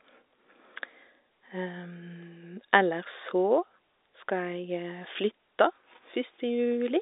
Ellers så skal jeg flytte første juli.